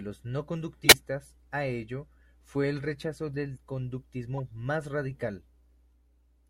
los no-conductistas a ello fue el rechazo del conductismo más radical.